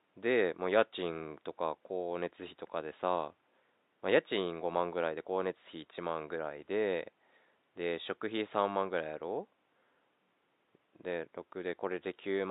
でもう家賃とか光熱費とかでさ、まあ、家賃5万ぐらいで光熱費1万ぐらいでで食費3万ぐらいやろで、6で、これで9